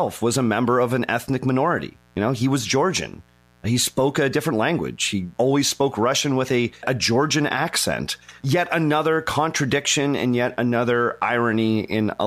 was a member of an ethnic minority. You know, he was Georgian. He spoke a different language. He always spoke Russian with a, a Georgian accent. Yet another contradiction and yet another irony in a